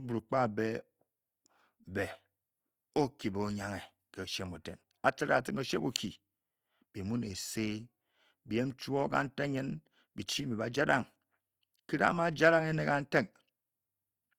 obrogbabe be okibe ohiange ke o-shee buten achiwin ke o-shee bukyi mu me ese biem chouo kantale nyn bi-chi nbe ba janang-kirang amuoa jadang ene kantak